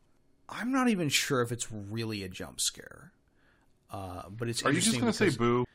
I'm not even sure if it's really a jump scare. Uh, but it's. Are you just going to say boo?